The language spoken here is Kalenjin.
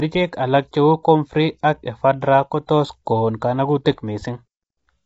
Kerchek alak che u comfrey ak ephedra ko tos kon kanakut mising.